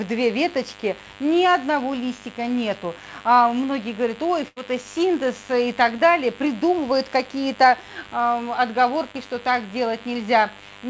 две веточки, ни одного листика нету. А многие говорят, ой, фотосинтез и так далее, придумывают какие-то э, отговорки, что так делать нельзя.